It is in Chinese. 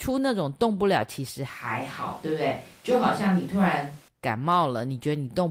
初那种动不了其实还好，对不对？就好像你突然感冒了，你觉得你动